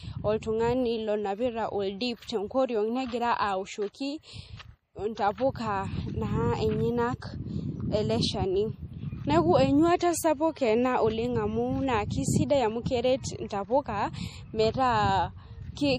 oltung'ani lonapita oldip tenkoriong negira awoshoki intapuka naa enyenak ele shani neeku enyuata sapuk ena oleng amu naa kisidai amu keret intapuka metaa ki